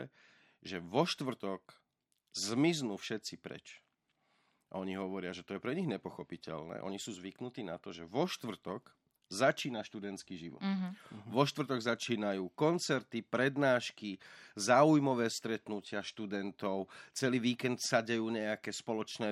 že vo štvrtok zmiznú všetci preč. A oni hovoria, že to je pre nich nepochopiteľné. Oni sú zvyknutí na to, že vo štvrtok začína študentský život. Mm-hmm. Uh-huh. Vo štvrtok začínajú koncerty, prednášky, záujmové stretnutia študentov, celý víkend sa dejú nejaké spoločné